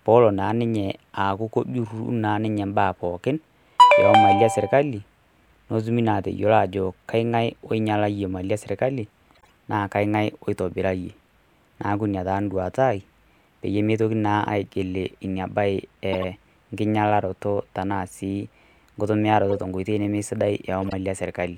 poolo naa ninyee aaku kojuruu naa ninyee mbaa pooki ee mali ee sirkalii notumii naa ateyoloo ajoo ee kanghai einyalayee emalii ee sirkali naa kainghai oitibiraiyee naaku inia taa nduataa aai peyie meitokinii naa aigil inia bai ee nkinyalakunoo tanaa sii nkutumiaratoo tooh nkoitei nemeisidai oo malii ee sirkali